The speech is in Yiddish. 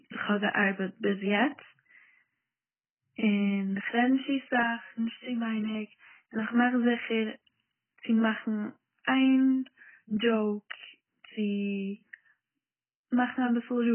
איך האב געארבעט ביז יעצט און איך רעד נישט צו סאך נישט צו ווייניג און איך מאך זיכער צו מאכן איין דזשאוק צו מאכן א ביסל